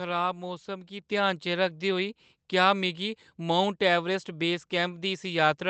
खराब मौसम गी ध्याना च रखदे होई, क्या में माउंट ऐवरेस्ट बेस कैंप दी इस यात्रा